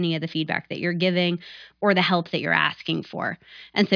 any of the feedback that you're giving or the help that you're asking for and so